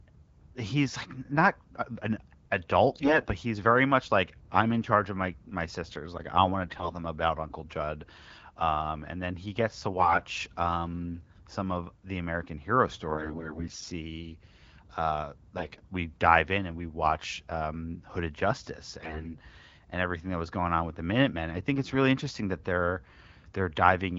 he's like not uh, an adult yet, but he's very much like I'm in charge of my my sisters. Like I want to tell them about Uncle Judd, um, and then he gets to watch um, some of the American Hero story, where we see. Uh, like we dive in and we watch um, Hooded Justice and and everything that was going on with the Minutemen. I think it's really interesting that they're they're diving